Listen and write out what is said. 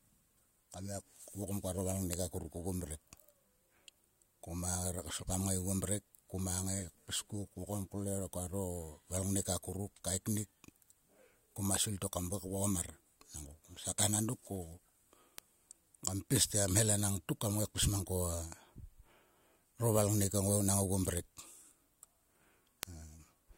Kam gia vokom koaro valngnek akuruk oguo mrek. Koma svil kam ngaiguo mrek koma ngai kpis ku kvokom klue koaro valngnek akuruk kaiknik. Koma svil te dok kam ngai kvokom mar nangko komsia khanang dok ko kam pis te a mhel enang tok kam ngai kpis mang koaro valngnek enang oguo mrek.